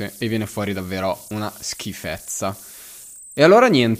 e viene fuori davvero una schifezza. E allora niente,